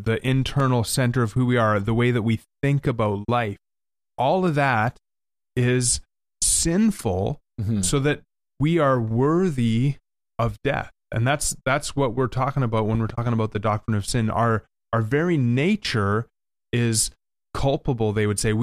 the internal center of who we are, the way that we think about life. All of that is sinful mm-hmm. so that we are worthy of death and that's that's what we're talking about when we're talking about the doctrine of sin our our very nature is culpable they would say we